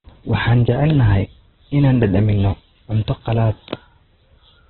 Waxaan jecelnahay inaan dhadhaminno cunto qalaad.